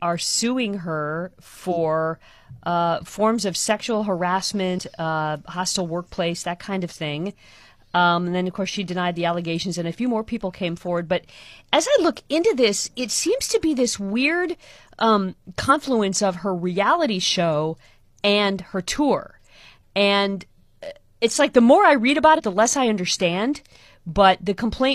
are suing her for uh, forms of sexual harassment, uh, hostile workplace, that kind of thing. Um, and then, of course, she denied the allegations, and a few more people came forward. But as I look into this, it seems to be this weird um, confluence of her reality show and her tour. And uh, it's like the more I read about the less I understand. But the complaints